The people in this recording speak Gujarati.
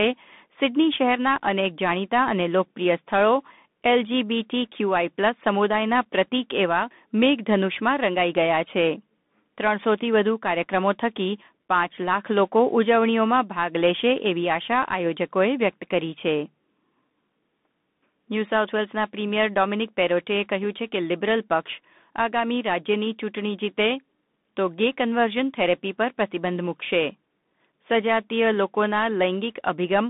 સિડની શહેરના અનેક જાણીતા અને લોકપ્રિય સ્થળો એલજીબીટી ક્યુઆઈ પ્લસ સમુદાયના પ્રતીક એવા મેઘધનુષમાં રંગાઈ ગયા છે ત્રણસોથી વધુ કાર્યક્રમો થકી પાંચ લાખ લોકો ઉજવણીઓમાં ભાગ લેશે એવી આશા આયોજકોએ વ્યક્ત કરી છે ન્યૂ સાઉથ વેલ્સના પ્રીમિયર ડોમિનિક પેરોટેએ કહ્યું છે કે લિબરલ પક્ષ આગામી રાજ્યની ચૂંટણી જીતે તો ગે કન્વર્ઝન થેરેપી પર પ્રતિબંધ મૂકશે સજાતીય લોકોના લૈંગિક અભિગમ